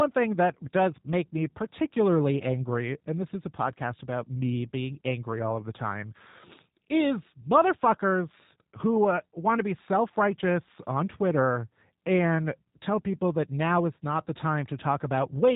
one thing that does make me particularly angry, and this is a podcast about me being angry all of the time, is motherfuckers who uh, want to be self righteous on Twitter and tell people that now is not the time to talk about ways